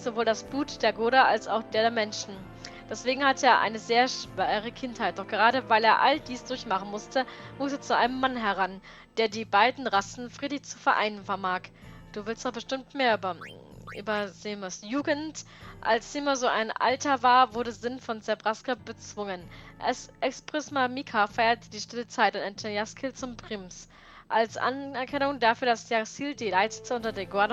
sowohl das Blut der Goda als auch der der Menschen. Deswegen hatte er eine sehr schwere Kindheit. Doch gerade weil er all dies durchmachen musste, wuchs er zu einem Mann heran, der die beiden Rassen friedlich zu vereinen vermag. Du willst doch bestimmt mehr über über Semas Jugend. Als Sema so ein Alter war, wurde Sinn von Zerbraska bezwungen. Es Expressma Mika feierte die stille Zeit und ernannte Jaskil zum Prims. Als Anerkennung dafür, dass Jaskil die Leitsitze unter den Guarda